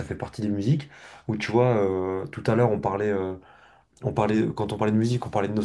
fait partie des musiques où tu vois, euh, tout à l'heure on parlait. euh, on parlait, quand on parlait de musique, on parlait de